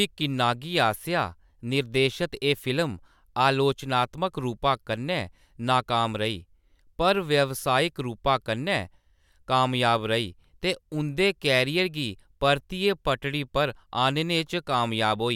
किन्नागी आसेआ निर्देशत एह्‌‌ फिल्म आलोचनात्मक रूपा कन्नै नाकाम रेही, पर व्यावसायिक रूपा कन्नै कामयाब रेही ते उंʼदे करियर गी परतियै पटड़ी पर आह्‌‌‌नने च कामयाब